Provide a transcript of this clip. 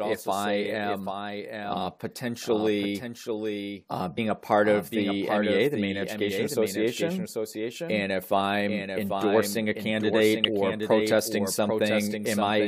also say if I am uh, potentially uh, being a part of the MEA, the Maine Education Association. And if I'm endorsing a candidate or protesting something, am I